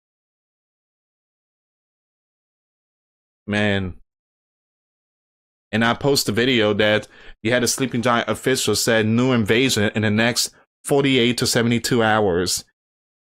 man. And I post a video that you had a sleeping giant official said new invasion in the next 48 to 72 hours.